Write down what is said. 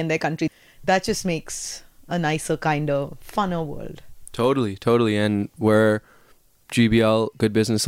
and their country, that just makes a nicer, kind of funner world. Totally, totally. And where GBL Good Business